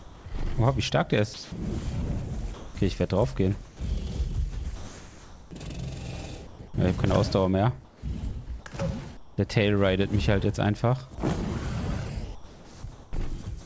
Oh, wie stark der ist. Okay, ich werde drauf gehen. Ich habe keine Ausdauer mehr. Der Tail ridet mich halt jetzt einfach.